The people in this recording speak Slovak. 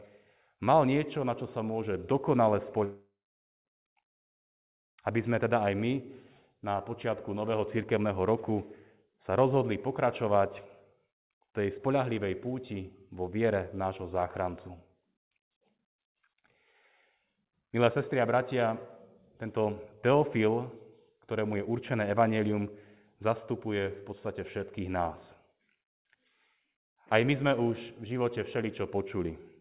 mal niečo, na čo sa môže dokonale spoľahnúť. Aby sme teda aj my na počiatku nového cirkevného roku sa rozhodli pokračovať v tej spoľahlivej púti vo viere nášho záchrancu. Milé sestry a bratia, tento Teofil, ktorému je určené evanelium, zastupuje v podstate všetkých nás. Aj my sme už v živote všeličo počuli –